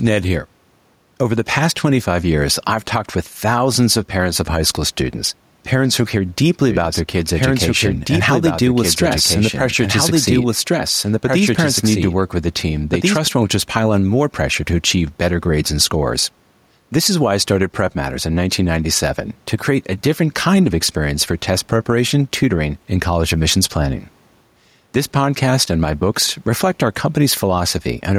Ned here. Over the past 25 years, I've talked with thousands of parents of high school students, parents who care deeply about their kids' education and how they deal with stress and the pressure to succeed. But these parents need to work with a team they trust won't just pile on more pressure to achieve better grades and scores. This is why I started Prep Matters in 1997 to create a different kind of experience for test preparation, tutoring, and college admissions planning. This podcast and my books reflect our company's philosophy and